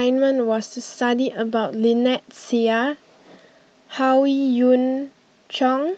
assignment was to study about Lynnette Seah Howe Yoon Chong